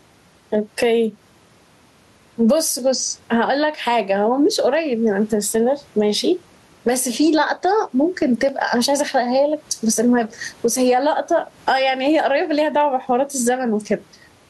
اوكي بص بص هقول لك حاجه هو مش قريب من انترستيلر ماشي بس في لقطه ممكن تبقى انا مش عايزه احرقها لك بس المهم بص هي لقطه اه يعني هي قريبه ليها دعوه بحوارات الزمن وكده